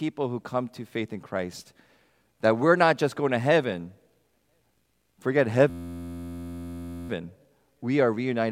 people who come to faith in Christ. That we're not just going to heaven, forget heaven, we are reunited